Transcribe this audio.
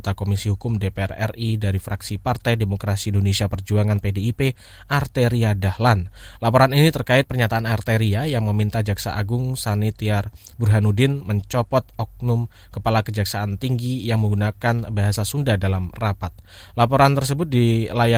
Komisi Hukum DPR RI dari fraksi Partai Demokrasi Indonesia Perjuangan PDIP, Arteria Dahlan. Laporan ini terkait pernyataan Arteria yang meminta Jaksa Agung Sanitiar Burhanuddin mencopot oknum Kepala Kejaksaan Tinggi yang menggunakan bahasa Sunda dalam rapat. Laporan tersebut dilayangkan